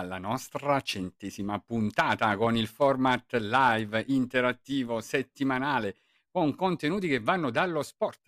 alla nostra centesima puntata con il format live interattivo settimanale con contenuti che vanno dallo sport,